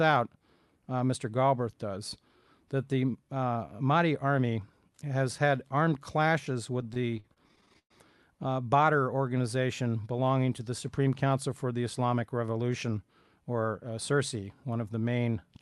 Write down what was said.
out, uh, Mr. Galbraith does, that the uh, Mahdi army has had armed clashes with the uh, Badr organization belonging to the Supreme Council for the Islamic Revolution, or uh, one of the main